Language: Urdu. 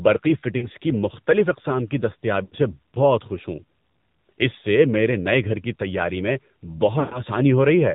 برقی فٹنگز کی مختلف اقسام کی دستیابی سے بہت خوش ہوں۔ اس سے میرے نئے گھر کی تیاری میں بہت آسانی ہو رہی ہے‏۔